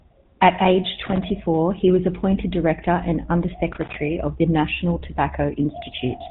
At age twenty-four, he was appointed director and undersecretary of the national Tobacco Institute.